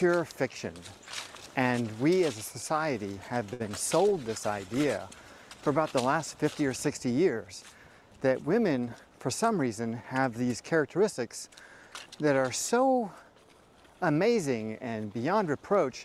pure fiction. And we as a society have been sold this idea for about the last 50 or 60 years that women, for some reason, have these characteristics that are so amazing and beyond reproach